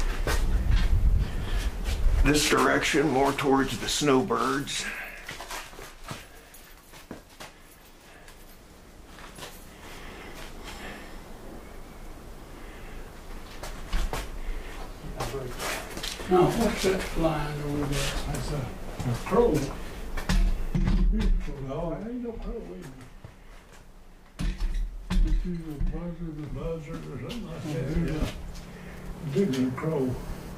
this direction, more towards the snowbirds. Now, what's that flying over there? That's a, a crow. No, I ain't no crow. It's either a buzzard or buzzard or something like that. Yeah. Bigger crow.